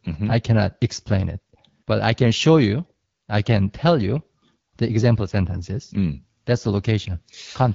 mm-hmm. I cannot explain it, but I can show you, I can tell you the example sentences. Mm. That's the location,